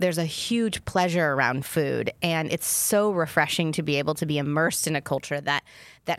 there's a huge pleasure around food and it's so refreshing to be able to be immersed in a culture that that